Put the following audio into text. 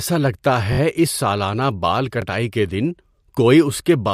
ایسا لگتا ہے اِس سالانہ بال کٹائی کے دن کوئی اس کے